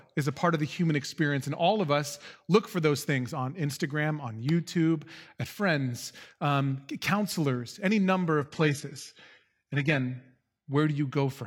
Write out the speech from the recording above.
is a part of the human experience. And all of us look for those things on Instagram, on YouTube, at friends, um, counselors, any number of places. And again, where do you go for